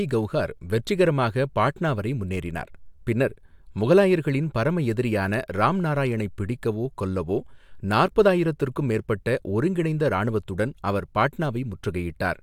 கவுஹார் வெற்றிகரமாக பாட்னா வரை முன்னேறினார், பின்னர் முகலாயர்களின் பரம எதிரியான ராம்நாராயணைப் பிடிக்கவோ கொல்லவோ, நாற்பது ஆயிரத்துக்கும் மேற்பட்ட ஒருங்கிணைந்த இராணுவத்துடன் அவர் பாட்னாவை முற்றுகையிட்டார்.